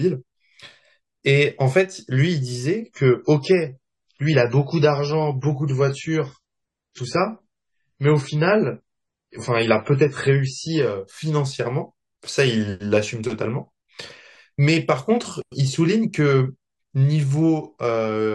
Et en fait, lui, il disait que, OK, lui, il a beaucoup d'argent, beaucoup de voitures, tout ça, mais au final, enfin, il a peut-être réussi euh, financièrement, ça, il l'assume totalement. Mais par contre, il souligne que niveau euh,